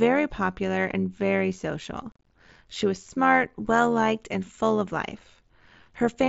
very popular and very social. She was smart, well liked, and full of life. Her family